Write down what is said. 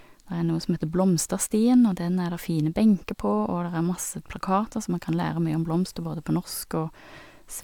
Der er noe som heter blomsterstien, og den er der fine benker på, og der er masse plakater, så man kan lære mye om blomster, både på norsk og